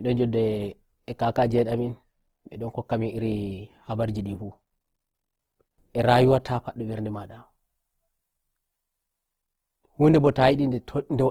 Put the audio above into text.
ndon njoddi e" kakaji en amin mbe ndon kokkamin iri habarji ndi fueh rayuwa ta faddu mberde madahunde bo ta yidi nde